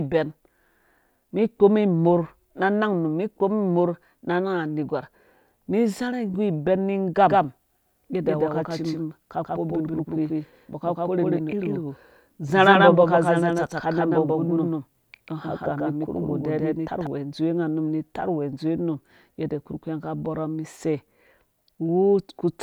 ibɛn mi ikpomum imorh na anang unum mi ikpomum imorh na anang aneywar mi izarha igu ibɛn ni ingam yede awaka cim ka kpo ubinkpurkpi umbo ikore nu iru uzarha unbɔ ku zarha tsaka nambɔ nggu unum don haka mi ikoru go diya ni itarwɛɛ indzowe unga yede kpurkpi unga aka abara umum isei